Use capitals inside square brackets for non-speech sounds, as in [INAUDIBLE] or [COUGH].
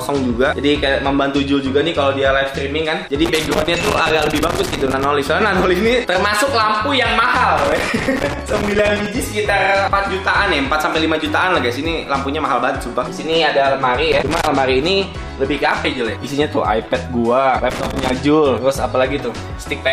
kosong juga. Jadi kayak membantu Jul juga nih kalau dia live streaming kan. Jadi backgroundnya tuh agak lebih bagus gitu nanolift. Soalnya nanolift ini termasuk lampu yang mahal. 9 [LAUGHS] biji sekitar 4 jutaan ya, 4 sampai 5 jutaan lah guys. Ini lampunya mahal banget sumpah. Di sini ada lemari ya. Cuma lemari ini lebih kafe apa ya, ya? Isinya tuh iPad gua, laptopnya Jul, terus apalagi tuh stick